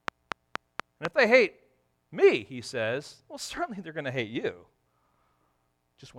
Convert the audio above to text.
And if they hate me, he says, well, certainly they're going to hate you. Just